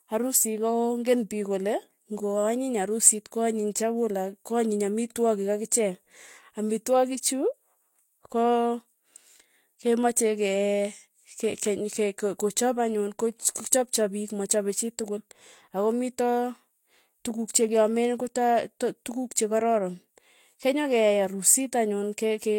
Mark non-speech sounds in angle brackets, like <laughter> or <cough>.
arusi ko in'gen piik kole, ng'oa nyiny arusit ko anyiny chakula ko anyiny amitwogik akichek, amitwogik chu ko kemache ke- ke- ke- ke- ko- ko kochap anyun ko chap chap piik machapii chitukul, akomitoo tukuk chekeame <unintelligible> tukuk che kararan, kenyekeyai arusit anyun ke- ke-